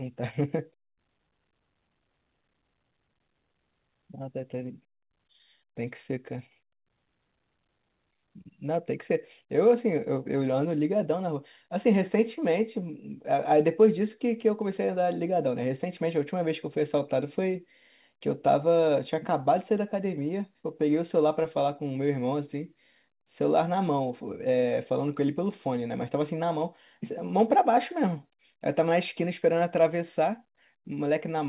Não tá. Não, tá- tá- Tem que ser, cara. Não, tem que ser. Eu, assim, eu, eu ando ligadão na rua. Assim, recentemente, a- a- depois disso que, que eu comecei a andar ligadão, né? Recentemente, a última vez que eu fui assaltado foi que eu tava, tinha acabado de sair da academia, eu peguei o celular pra falar com o meu irmão, assim, celular na mão, é, falando com ele pelo fone, né? Mas tava assim, na mão, assim, mão pra baixo mesmo. Eu tava na esquina esperando atravessar, o moleque na